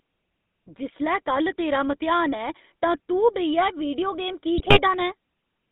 जिसलै कल्ल तेरा मतेहान ऐ, तां तूं बेहियै वीडियो गेम की खेढा ना ऐं?